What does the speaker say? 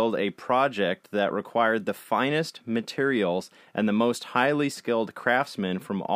build a project that required the finest materials and the most highly skilled craftsmen from